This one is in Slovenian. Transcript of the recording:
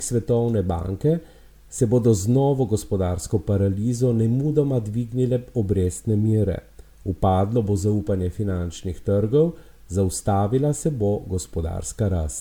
Svetovne banke, se bodo z novo gospodarsko paralizo nemudoma dvignile obrestne mere, upadlo bo zaupanje finančnih trgov, zaustavila se bo gospodarska rast.